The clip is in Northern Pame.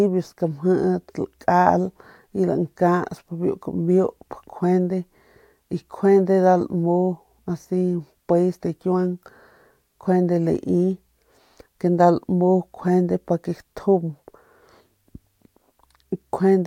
biu skamjit y lankasp biu kamiup y asi kjuende nda lamu mpe stikiuang kjuende lai ke nda lamu pa ke gatjump nkjuande